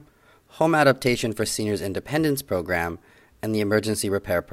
Home Adaptation for Seniors Independence Program, and the Emergency Repair